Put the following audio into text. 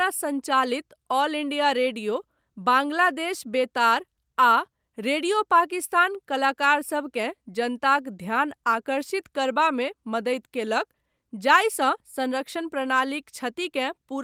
संचालित all India radio, Bangladesh बेतार आ रेडियो पाकिस्तान कलाकार सभकेँ जनताक ध्यान आकर्षित करबामे मदति कयलक, जाहिसँ संरक्षण प्रणालीक क्षतिकेँ पूरा